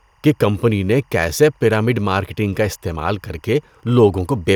کہ کمپنی نے کیسے پیرامڈ مارکیٹنگ کا استعمال کر کے لوگوں کو بے